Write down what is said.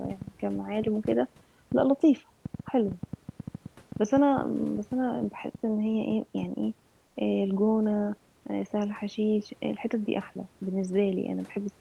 يعني كمعالم وكده لا لطيفة حلوة بس أنا بس أنا بحس إن هي ايه يعني ايه آه الجونة آه سهل حشيش آه الحتت دي أحلى بالنسبة لي أنا بحب